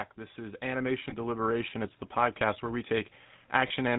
This is Animation Deliberation. It's the podcast where we take action